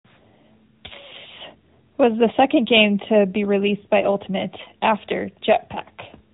"Pssst" was the second game to be released by Ultimate, after "Jetpac".